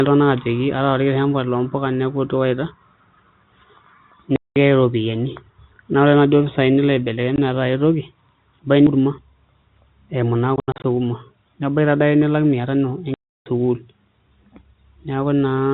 iltunganak ajoki aata orkiti shamba loosukuma neeku ootu ewaita keeta iropiyiani niya ake inaduo pisaai nilo aibelekeny metaa aai toki enkurma eimu naa Kuna sukuma, nebaiki taadake nilak mia tano enkerai esukuul neeku naa